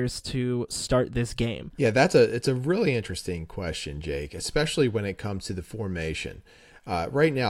to start this game? Yeah, that's a it's a really interesting question, Jake, especially when it comes to the formation. Uh, right now,